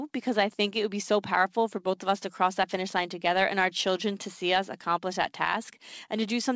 because I think it would be so powerful for both of us to cross that finish line together and our children to see us accomplish that task and to do something